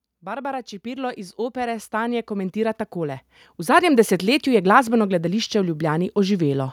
Barbara Čepirlo iz Opere stanje komentira takole: "V zadnjem desetletju je glasbeno gledališče v Ljubljani oživelo.